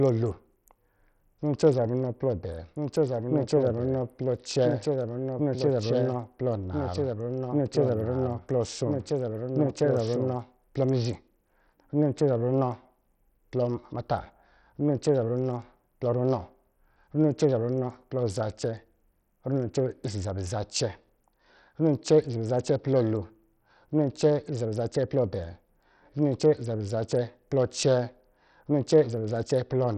plɔ lo, runo asoo ɔsɔ̄ zabɛ runɔ plɔ abɛɛ, runo asoo ɔsɔ̄ zabɛ runɔ plɔ acɛɛ, runo asoo ɔsɔ̄ zabɛ runɔ plɔ anarɔ, runo asoo ɔsɔ̄ zabɛ runɔ plɔ asoo, runo asoo ɔsɔ̄ zabɛ runɔ plɔ mizi, runo asoo ɔsɔ̄ zabɛ runɔ plɔ muta, runo asoo ɔsɔ̄ zabɛ runɔ plɔ runɔ, runo asoo ɔsɔ̄ zabɛ runɔ plɔ zacɛ, runo asoo ɔsɔ̄ zabɛ zace, runo asoo ɔsɔ̄ zabɛ zace plɔ lo, runo asoo ɔsɔ̄ zabɛ zace plɔ abɛɛ, runo asoo ɔsɔ̄ zabɛ zace plɔ acɛɛ, runo asoo ɔsɔ̄ zabɛ zace plɔ